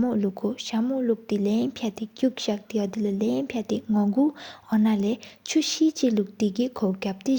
སམོ་ལུག་ཏེ་ལྷམ་ཕི་ཏ་གུག་ཟག་ཏེ། འོ་དེ་ལོ་ལྷམ་ཕ་ཏ་ནོག་གུ། སོ་ད་ལེ་ཆུ་ཤེས་ཆིག་ལུག་ཏེ་གི་ཁོའི་ཁ་བ་ཏེ་ཟ་ཁུ།